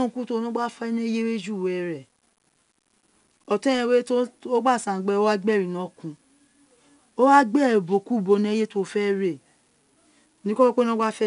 utun ku uruen ti wo no fer ni eylwe ju were oton re we we to gba saan gbe owa gbe uwo re inokun owa gbe re re ubo ku ubo ni eyewe ti wo fe re niko wo kpe no gba fe